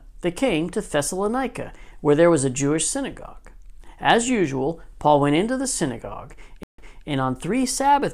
they came to Thessalonica, where there was a Jewish synagogue. As usual, Paul went into the synagogue and on three Sabbath